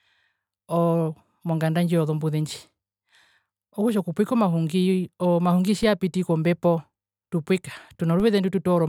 oo monganda ndji yozombuze ndji okutja okupwika omahungi omahungi tjiyapiti kombepo tupwika tuno ruveze ndutoora